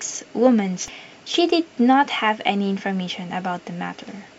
spokeswoman said she did not have any information about the matter